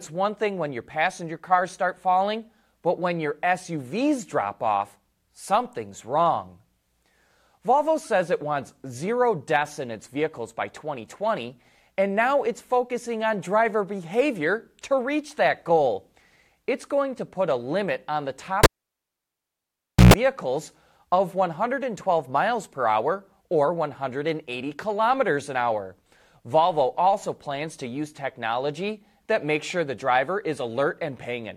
it's one thing when your passenger cars start falling, but when your SUVs drop off, something's wrong. Volvo says it wants zero deaths in its vehicles by 2020, and now it's focusing on driver behavior to reach that goal. It's going to put a limit on the top vehicles of 112 miles per hour or 180 kilometers an hour. Volvo also plans to use technology that makes sure the driver is alert and paying